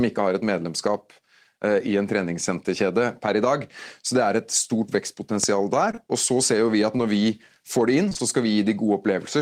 ikke har et medlemskap Eh, i en treningssenterkjede per i dag. Så det er et stort vekstpotensial der. Og så ser jo vi at når vi får det inn, så skal vi gi de gode opplevelser,